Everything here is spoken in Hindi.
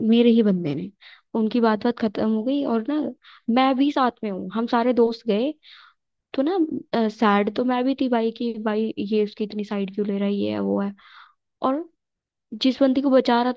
मेरे ही बंदे ने उनकी बात बात खत्म हो गई और ना मैं भी साथ में हूँ हम सारे दोस्त गए तो ना सैड तो मैं भी थी भाई कि भाई ये उसकी इतनी साइड क्यों ले रहा है ये है वो है और जिस बंदी को बचा रहा